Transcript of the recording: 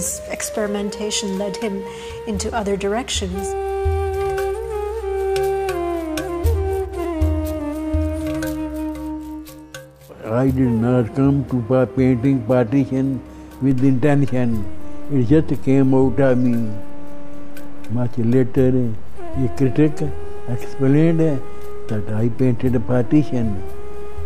his experimentation led him into other directions. I did not come to painting partition with intention. It just came out of me. Much later, a critic explained that I painted a partition,